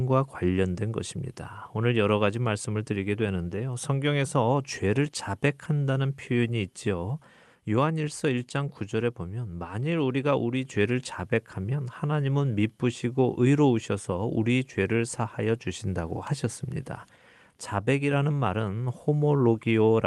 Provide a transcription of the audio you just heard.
관련된 것입니다. 오늘 여러 가지 말씀을 드리게 되는데요. 성경에서 죄를 자백한다는 표현이 있지요. 요한일서 1장 9절에 보면 만일 우리가 우리 죄를 자백하면 하나님은 미쁘시고 의로우셔서 우리 죄를 사하여 주신다고 하셨습니다. 자백이라는 말은 호모로기오라는